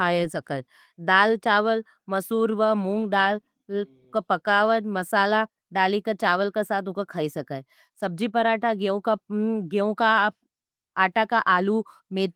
खाये सकज। डाल, चावल, मसूर, मूंग डाल को पकावज, मसाला डाली का चावल का साथ उग़े खाये सकज। सब्जी परांठा, गेहूं का आटा का आलू, मेथी,